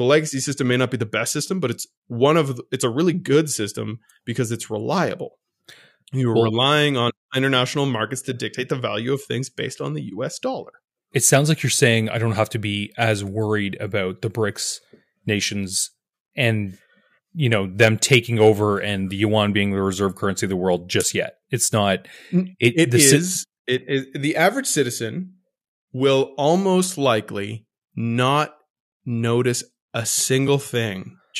legacy system may not be the best system, but it's one of the, it's a really good system because it's reliable. You're well, relying on international markets to dictate the value of things based on the U.S. dollar. It sounds like you're saying I don't have to be as worried about the BRICS nations and you know them taking over and the yuan being the reserve currency of the world just yet. It's not. It, it the, is, It is the average citizen will almost likely not notice a single thing